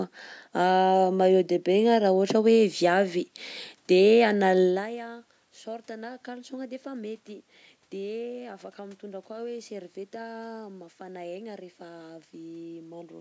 a: maillot de bain raha ohatra hoe viavy, de ana lilahy a short na caleçon de efa mety, de afaka mitondra koà hoe serviette hamafana egna rehefa avy mandro